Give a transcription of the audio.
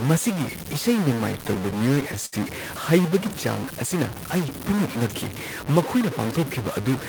ꯃꯁꯤꯒꯤ ꯏꯁꯩ-ꯅꯣꯡꯃꯥꯏ ꯇꯧꯕ ꯃꯤꯑꯣꯏ ꯑꯁꯤ ꯍꯩꯕꯒꯤ ꯆꯥꯡ ꯑꯁꯤꯅ ꯑꯩ ꯄꯨꯡꯉꯛ ꯉꯛꯈꯤ꯫ ꯃꯈꯣꯏꯅ ꯄꯥꯡꯊꯣꯛꯈꯤꯕ ꯑꯗꯨ